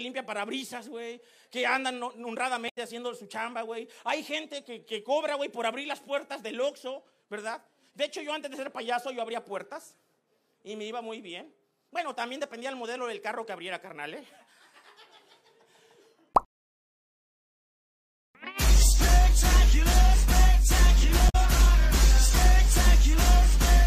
limpia parabrisas, güey. Que andan honradamente haciendo su chamba, güey. Hay gente que, que cobra, güey, por abrir las puertas del Oxxo, ¿verdad? De hecho, yo antes de ser payaso, yo abría puertas. Y me iba muy bien. Bueno, también dependía del modelo del carro que abriera, carnal, ¿eh?